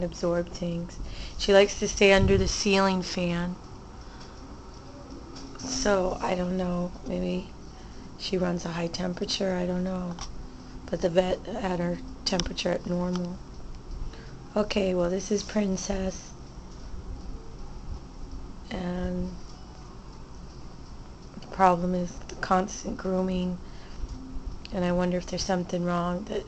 absorb things. She likes to stay under the ceiling fan. So I don't know. Maybe she runs a high temperature. I don't know. But the vet had her temperature at normal. Okay, well this is Princess. problem is the constant grooming. And I wonder if there's something wrong that